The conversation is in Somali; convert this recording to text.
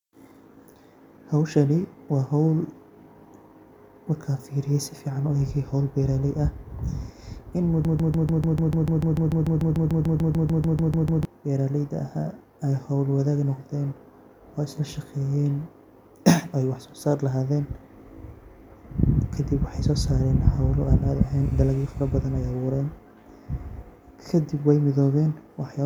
Howshani wa howl markan sifican ufiriye howl beraley ah. In mudo beraleyda aha ey howl wadag noqden ee islashaqeyen ey wax sosar lahaden kadib wexey sosaren howl an cadii ehen, dalag fara badan ayey aburan kadib wey midowen waxyalo